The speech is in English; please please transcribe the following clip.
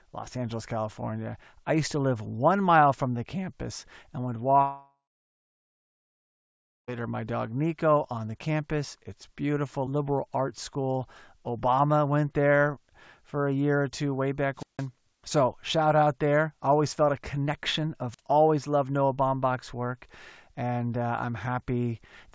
Los Angeles, California. I used to live one mile from the campus and would walk later my dog Nico on the campus. It's beautiful, liberal arts school. Obama went there for a year or two way back So, shout out there. Always felt a connection. I've always loved Noah Baumbach's work and uh, I'm happy